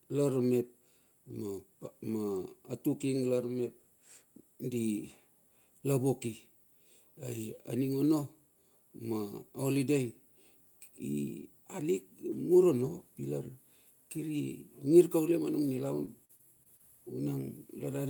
matuk ing lar mep di. la wok i. Aning ono ma holiday, alik mur ono, ilar kir ngir kaule manung nilaun. Vunang dala